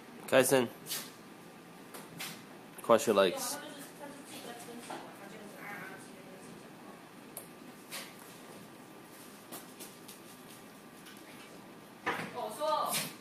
开森，Cross your legs.